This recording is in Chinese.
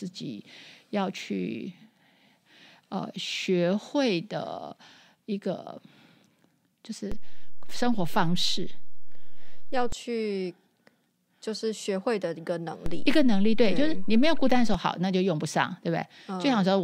己要去呃学会的一个，就是生活方式要去。就是学会的一个能力，一个能力，对，就是你没有孤单的时候，好，那就用不上，对不对？就想说